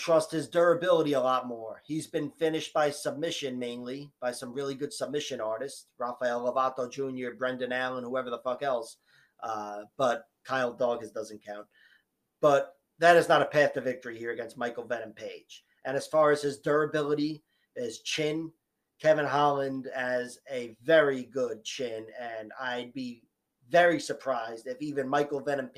trust his durability a lot more. He's been finished by submission mainly, by some really good submission artists, Rafael Lovato Jr., Brendan Allen, whoever the fuck else. Uh, but Kyle Daukaus doesn't count. But that is not a path to victory here against Michael Venom Page. And as far as his durability, his chin, Kevin Holland has a very good chin, and I'd be very surprised if even Michael Venom